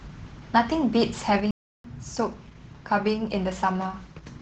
nothing beats having Sop Kambing in the summer